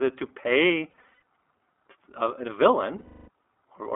it, to pay a, a villain or, or